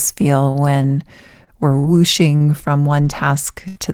us feel when we're whooshing from one task to